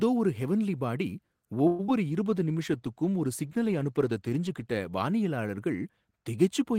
ஒரு heavenly body ஒவ்வொரு இருபது நிமிஷத்துக்கும் ஒரு சிக்னலை அனுப்புறத தெரிஞ்சிகிட்ட வானியலாளர்கள் திகைச்சி